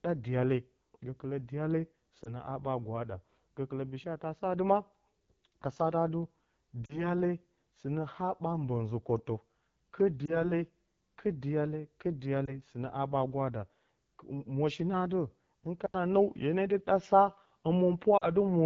ɗa diyale. Gǝkɨlǝ diyale, sɨnǝ a ɓa gwa da. Gǝkɨlǝ a sa atɨ, ka satǝ atɨ, diyale sɨnǝ a ɓa mbǝ dǝ nzǝ-kottǝ. Kɨr diyale, kɨr diyale. kɨr diyale. Sɨnǝ a ɓa gwa da mwosho nǝ atɨ, hɨn kana nǝw hye ne dɨ sa hǝmɨnpwa a dɨ